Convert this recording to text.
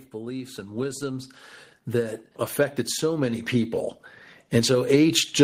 beliefs, and wisdoms that affected so many people. And so, H, just like